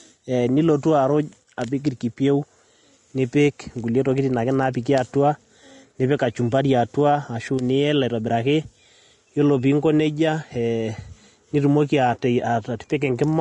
eh, nilotu aruj apik irkipieu nipik nkulie tokitin ake napiki atua nipik kachumbari atua ashu niyel aitobiraki yiolo pinko nejia eh, nitumoki atipika enkima